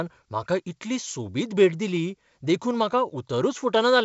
म्हाका इतली सोबीत भेट दिली देखून म्हाका उतरूच फुटना जालें.